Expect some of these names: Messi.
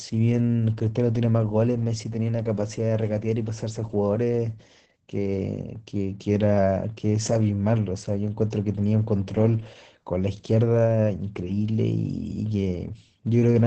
si bien Cristiano tiene más goles, Messi tenía una capacidad de regatear y pasarse a jugadores que, que, que era, que es abismarlo. O sea, yo encuentro que tenía un control con la izquierda increíble y, y que yo creo que nadie